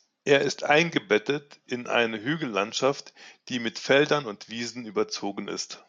Er ist eingebettet in eine Hügellandschaft, die mit Feldern und Wiesen überzogen ist.